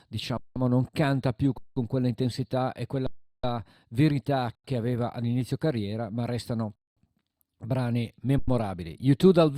diciamo non canta più con quella intensità e quella verità che aveva all'inizio carriera, ma restano brani memorabili. U2 dal